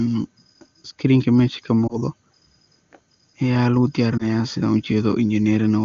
skrinka mesha kamuqdo ya ligu diyarina sidan ujeedo ,injineera na